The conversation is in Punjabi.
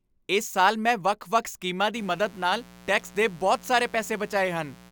ਇਸ ਸਾਲ ਮੈਂ ਵੱਖ ਵੱਖ ਸਕੀਮਾਂ ਦੀ ਮਦਦ ਨਾਲ ਟੈਕਸ ਦੇ ਬਹੁਤ ਸਾਰੇ ਪੈਸੇ ਬਚਾਏ ਹਨ